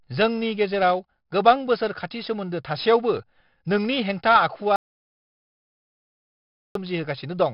जोंनि गेजेराव गोबां बोसोर खाथि सोमोन्दो थासेयावबो नोंनि हेंथा-आखुया सोमजिहोगासिनो दं।